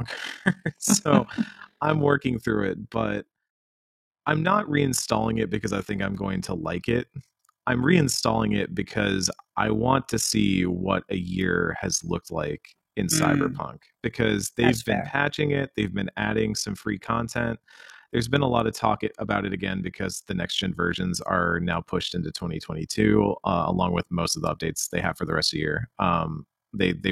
so i'm working through it but i'm not reinstalling it because i think i'm going to like it i'm reinstalling it because i want to see what a year has looked like in mm, cyberpunk because they've been fair. patching it they've been adding some free content there's been a lot of talk about it again because the next gen versions are now pushed into 2022, uh, along with most of the updates they have for the rest of the year. Um, they they